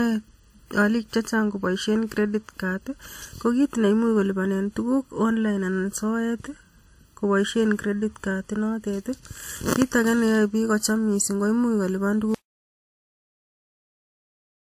olik chechang koboishien credit card ko kit neimuch kolipanen tuguuk online anan soet. Koboishien credit card inotet i.Kitage neyoe biik kocham missing ko imuch kolipan tuguuk